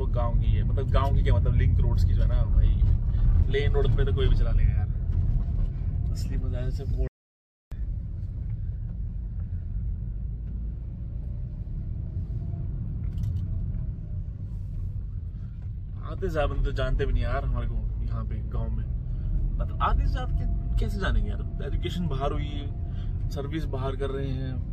वो गांव की है मतलब गांव की क्या मतलब लिंक रोड्स की जो है ना भाई लेन रोड पे तो कोई भी चला लेगा यार असली मजा है सिर्फ मोड़ आते साहब तो जानते भी नहीं यार हमारे को यहाँ पे गाँव में मतलब आते साहब कैसे जानेंगे यार एजुकेशन बाहर हुई है सर्विस बाहर कर रहे